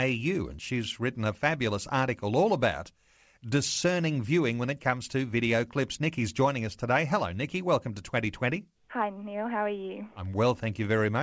and she's written a fabulous article all about discerning viewing when it comes to video clips. Nikki's joining us today. Hello, Nikki. Welcome to 2020. Hi, Neil. How are you? I'm well, thank you very